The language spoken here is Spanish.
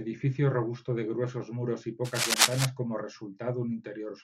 Edificio robusto de gruesos muros y pocas ventanas, como resultado un interior